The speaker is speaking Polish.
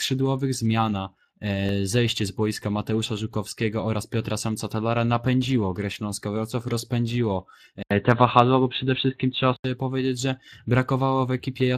skrzydłowych, zmiana E, zejście z boiska Mateusza Żukowskiego oraz Piotra Samca-Talara napędziło grę Śląska Wrocław, rozpędziło e, te wahadła, bo przede wszystkim trzeba sobie powiedzieć, że brakowało w ekipie